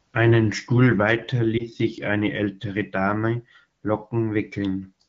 Einen Stuhl weiter ließ sich eine ältere Dame Locken wickeln.